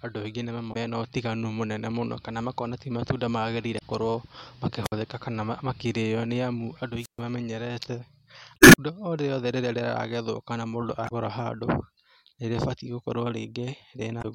andũ nĩ mamoyaga mena ũtiganu mũnene mũno kana makona ti matunda magĩrĩire gũkorwo makĩhũthĩka kana makĩrĩo nĩ amu andũ mamenyerete itunda o rĩothe rĩrĩa rĩragethwo kana mũndũ aragũra handũ nĩrĩbatiĩ gũkorwo rĩngĩ rĩna mbegũ,